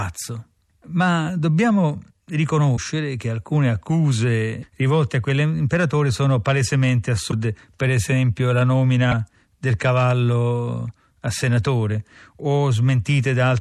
pazzo. Ma dobbiamo riconoscere che alcune accuse rivolte a quell'imperatore sono palesemente assurde, per esempio la nomina del cavallo a senatore, o smentite da altre